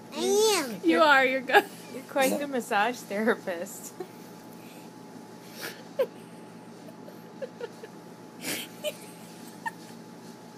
I am. You are. You're good. You're quite the massage therapist.